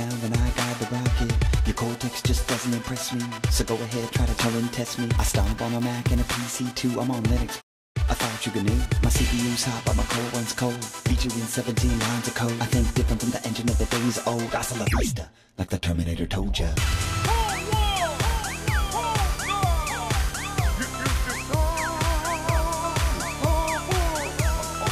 down when I got the rocket? Your cortex just doesn't impress me. So go ahead, try to tell and test me. I stomp on a Mac and a PC too. I'm on Linux. I thought you knew My CPU's hot, but my core runs cold Beat you in 17 lines of code I think different from the engine of the days old I saw la vista, like the Terminator told ya